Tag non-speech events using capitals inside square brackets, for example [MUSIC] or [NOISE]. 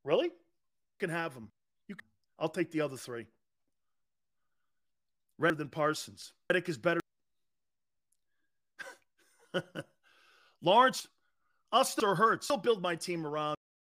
Really? You can have him. I'll take the other three. Reddick is better than Parsons. [LAUGHS] Lawrence or Hurts. I'll still build my team around